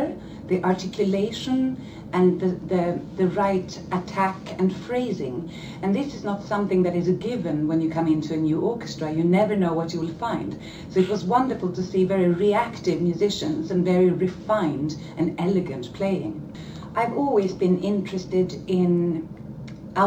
the articulation, and the, the, the, right attack and phrasing. And this is not something that is a given when you come into a new orchestra. You never know what you will find. So it was wonderful to see very reactive musicians and very refined and elegant playing. I've always been interested in